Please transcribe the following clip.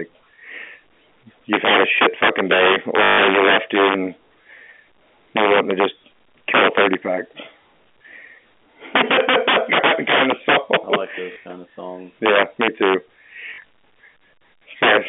you've had a shit fucking day, old lady left you, and you're wanting to mm-hmm. just kill a 30 pack kind of song. I like those kind of songs. Yeah, me too. So I, that's